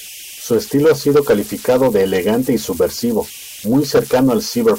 Su estilo ha sido calificado de elegante y subversivo, muy cercano al "ciberpunk".